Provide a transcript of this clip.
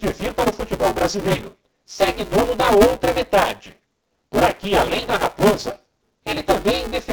de vir para o futebol brasileiro, segue dono da outra metade. Por aqui, além da Raposa, ele também